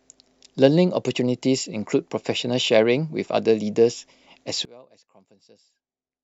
learning opportunities include professional sharing with other leaders as well as conferences